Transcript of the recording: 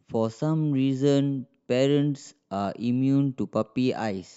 for some reason parents are immune to puppy eyes